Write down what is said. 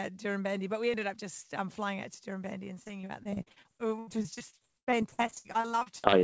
at Dirranbandi. But we ended up just um, flying out to Dirranbandi and seeing you out there, uh, which was just fantastic. I loved oh,